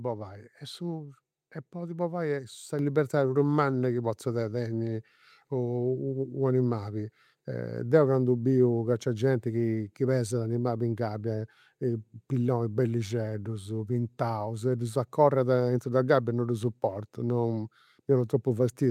bolai. E podiri bolai est sa libertadi prus manna chi potzat tenni u' u' animali. Deu candu biu ca nc'est genti chi animalis in gabbia, pillonis bellixeddus, pintaus e ddus acorrant aintru de una gabbia non ddu suportu. Non, mi 'onat tropu fastidiu,